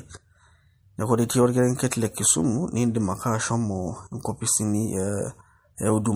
neeku ore itii orkerenket le Kisumu. nidim ake ashomo inkopisini e huduma